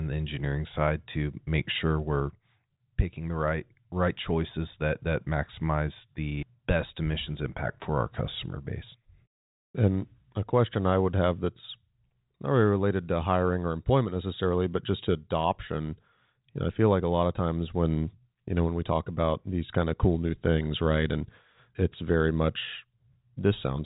the engineering side to make sure we're picking the right right choices that that maximize the best emissions impact for our customer base. And a question I would have that's not really related to hiring or employment necessarily, but just to adoption. You know, I feel like a lot of times when you know when we talk about these kind of cool new things, right? And it's very much this sounds